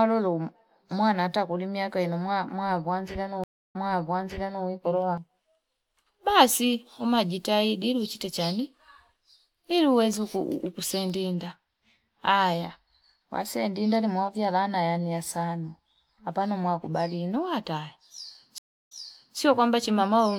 alolongwa mwana hata kuli miaka ina mwa mwa wanzia koloakwe basi umajitahidi ili uchite chani, ili uwezi kukusendi winda aya basi andinde nimwavia alana yan ya sane hapa mwani kubali nuatae sio kwamba chimamaa ono